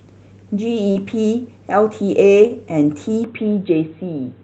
G E P L T A and T P J C